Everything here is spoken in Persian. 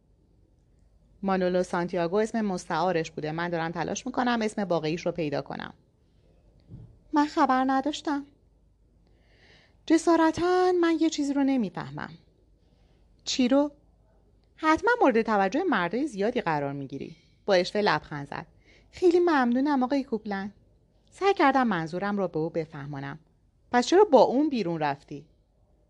مانولو سانتیاگو اسم مستعارش بوده من دارم تلاش میکنم اسم واقعیش رو پیدا کنم من خبر نداشتم جسارتا من یه چیزی رو نمیفهمم چی رو حتما مورد توجه مردای زیادی قرار میگیری با اشوه لبخند زد خیلی ممنونم آقای کوپلن سعی کردم منظورم را به او بفهمانم پس چرا با اون بیرون رفتی؟